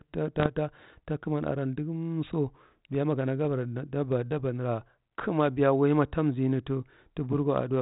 ta ta kaman aran dagamso biya makan ga bara dabba nara kama biya waima tamzini ta burgogan